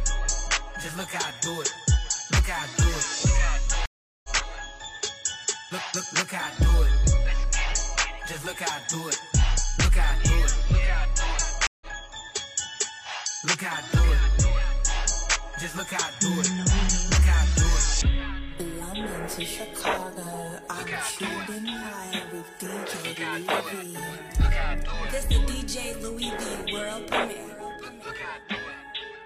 it. Just look how I do it. Look how I do it. Look, look, look how I do it. Just look how I do it. Look how I do it. Look how I do it. Just look how I do it. Look how I do it. London to Chicago, I'm shooting live with DJ Louie V. This the DJ Louie V world premiere.